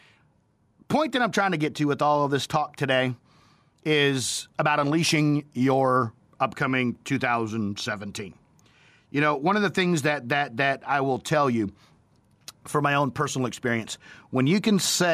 Point that I'm trying to get to with all of this talk today is about unleashing your upcoming 2017. You know, one of the things that, that, that I will tell you for my own personal experience when you can